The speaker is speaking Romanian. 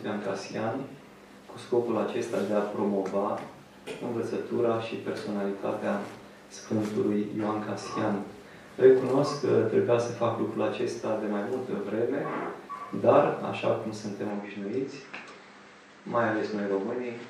Ancasian cu scopul acesta de a promova învățătura și personalitatea Sfântului Ioan Casian. Recunosc că trebuia să fac lucrul acesta de mai multă vreme, dar, așa cum suntem obișnuiți, mai ales noi românii,